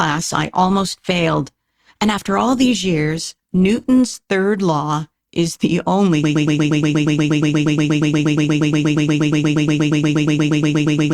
class I almost failed. And after all these years, Newton's third law is the only